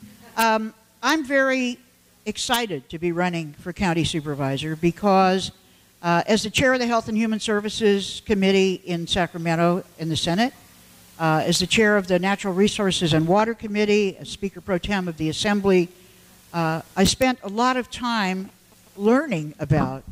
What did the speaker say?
Um, I'm very excited to be running for county supervisor because uh, as the chair of the Health and Human Services Committee in Sacramento in the Senate, uh, as the chair of the Natural Resources and Water Committee, as Speaker Pro Tem of the Assembly, uh, I spent a lot of time learning about